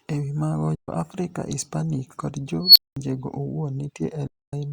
E wii mago, Afrika, Hispanic, kod jo pinjego owuon nitie e lai